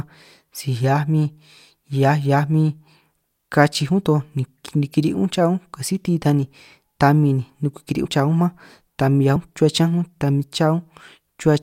si hiaj min hiaj hiaj min kachij únj toj, ni kiri' únj cha únj kasiti ta ni tamin ni nun kiri' únj cha únj mánj, ta min 'hiaj únj chuhua chiñánj únj ta min cha únj chuhua